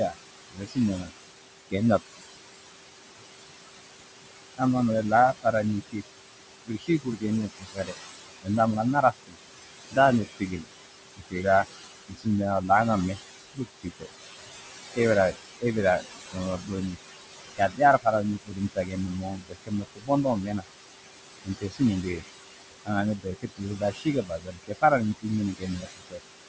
a tigisi ñeŋoo geyin. Amma mira laa farar ñiikii êrši bur geyindiŋe tigisoore ninda mura narasi daa nurtigi te kegaa. Êrši laaŋa mire bur tiri ko ibira ai ibira aŋ goyiŋ. Ke addiyar farar ñikuu ini tira geendimmoo berke mire kubunduŋoo mire na ini tigisi ñendigire aŋ aŋuru berke tigisoo šîge ke kei fara înni na geendigore tigisoo re